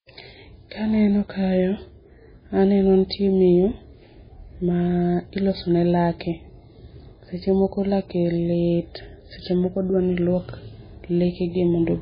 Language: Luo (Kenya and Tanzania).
Kaneno kayo aneno nitie miyo ma ilosone lake. Seche moko lake lit, seche moko odwani oluok lekege mondo